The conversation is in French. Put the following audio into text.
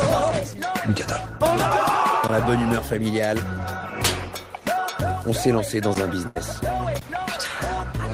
Une cata. Dans la bonne humeur familiale, on s'est lancé dans un business